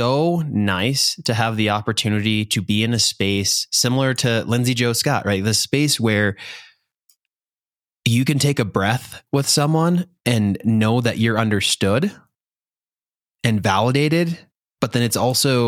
so nice to have the opportunity to be in a space similar to Lindsey Joe Scott, right? The space where you can take a breath with someone and know that you're understood and validated, but then it's also